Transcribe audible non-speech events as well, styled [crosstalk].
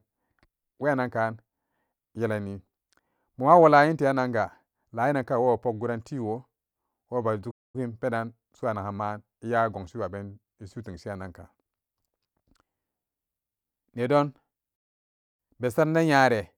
wexananka xelani buman laxin lexananga laxinan kak wobu be puk gurantewo wobe zugenpenan so a naganma ixa. [unintelligible] nedone be saranan nyare